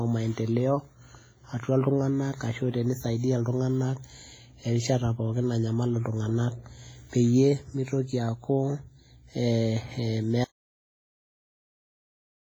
maendeleo atua iltunganak. ashu aa tenisaidia iltunganak erishata pookin nanyamal iltunganak. peyie mitoki aaku ee meeta